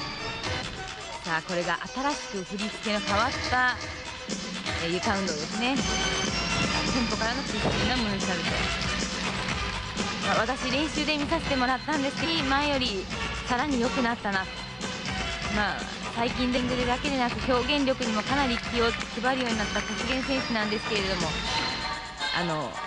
さあこれが新しく振り付けの変わった床運動ですねテンポからの振り付けのムーンサルトまあ、私練習で見させてもらったんですけに前よりさらに良くなったな、まあ、最近でングでだけでなく表現力にもかなり気を配るようになった小菅選手なんですけれどもあの